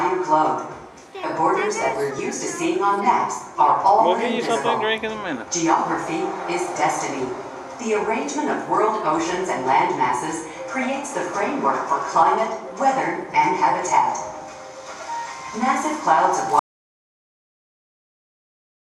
globe. the borders that we're used to seeing on maps are all We'll get you invisible. something to drink in a minute. Geography is destiny. The arrangement of world oceans and land masses creates the framework for climate, weather, and habitat. Massive clouds of water